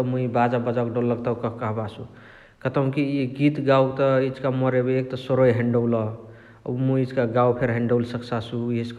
मुइ बजा बजावके डौल लगताउ कहाँके कहाँबासु । कतौकी इअ गीत गावकके त इचिका मोर एबे एक त स्वरवै हैने डौल अ मुइ इचिका गावे फेरी हैने डौल सकसासु उहेसे